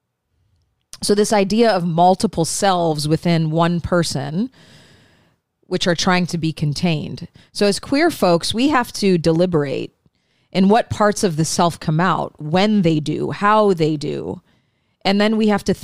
So, this idea of multiple selves within one person, which are trying to be contained. So, as queer folks, we have to deliberate in what parts of the self come out, when they do, how they do. And then we have to